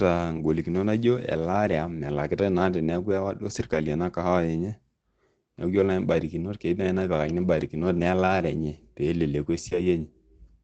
ngolinot naijo elaare amu melakitae naa teniaku ewa sirkali enakahawa enye niaku ore nai imbarkinot keyieu naji nepikakini imbarikinot elaare peleleku esiai enye.